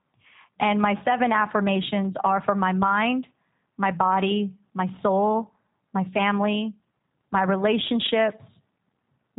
And my seven affirmations are for my mind, my body, my soul, my family, my relationships,